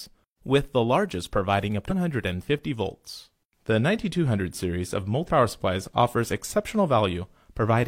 with the largest providing up 150 volts. The 9200 series of multi-range power supplies offers exceptional value, providing